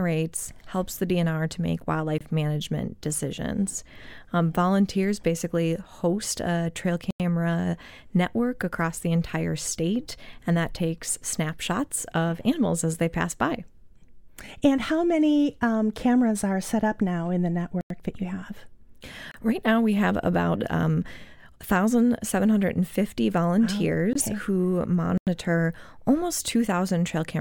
generates helps the DNR to make wildlife management decisions. Um, volunteers basically host a trail camera network across the entire state, and that takes snapshots of animals as they pass by. And how many um, cameras are set up now in the network that you have? Right now, we have about um, 1,750 volunteers wow, oh, okay. who monitor almost 2,000 trail